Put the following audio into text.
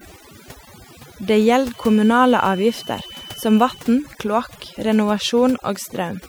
Det gjeld kommunale avgifter som vatn, kloakk, renovasjon og straum.